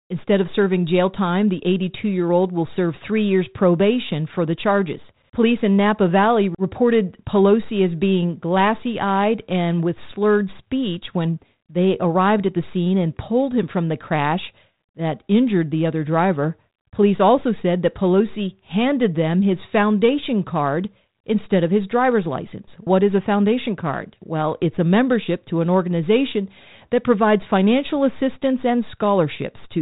Instead of serving jail time, the 82 year old will serve three years probation for the charges. Police in Napa Valley reported Pelosi as being glassy eyed and with slurred speech when they arrived at the scene and pulled him from the crash that injured the other driver. Police also said that Pelosi handed them his foundation card instead of his driver's license. What is a foundation card? Well, it's a membership to an organization that provides financial assistance and scholarships to